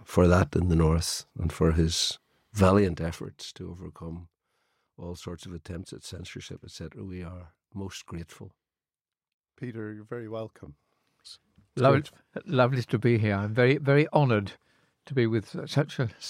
for that in the North, and for his valiant efforts to overcome all sorts of attempts at censorship, etc., we are most grateful. Peter, you're very welcome. Lovely, lovely to be here. I'm very, very honoured to be with such a